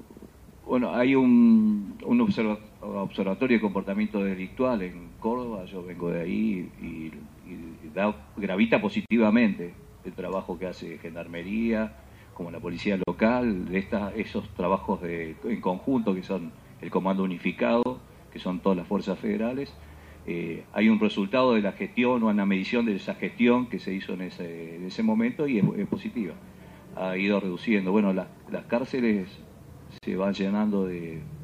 Bueno, hay un, un observatorio de comportamiento delictual en Córdoba, yo vengo de ahí y, gravita positivamente el trabajo que hace Gendarmería, como la policía local, de esos trabajos en conjunto que son el comando unificado, que son todas las fuerzas federales. Eh, hay un resultado de la gestión o una medición de esa gestión que se hizo en ese, momento y es, positiva. Ha ido reduciendo. Bueno, las cárceles se van llenando de